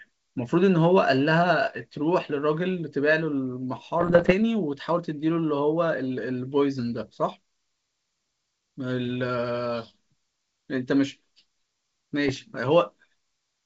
المفروض إن هو قال لها تروح للراجل تبيع له المحار ده تاني وتحاول تديله اللي هو ال... البويزن ده صح؟ ال... أنت مش ماشي هو